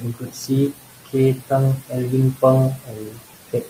include C K Tang Alvin Pang and Catchick